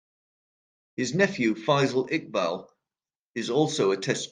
His nephew, Faisal Iqbal, is also a Test